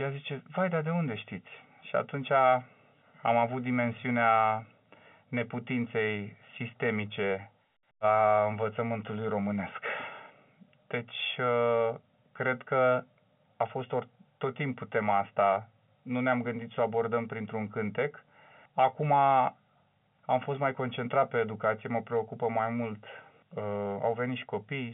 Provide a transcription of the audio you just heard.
ea zice, vai, dar de unde știți? Și atunci am avut dimensiunea neputinței sistemice a învățământului românesc. Deci, cred că a fost or, tot timpul tema asta. Nu ne-am gândit să o abordăm printr-un cântec. Acum am fost mai concentrat pe educație, mă preocupă mai mult uh, au venit și copii